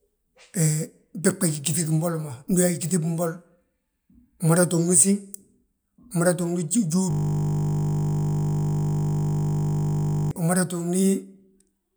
he bégbà gyíŧi gimbuli ma ndu uyaa gyíŧi gimbol. Umada tuugni síŋ, umada tuugni júble, umada tuugni,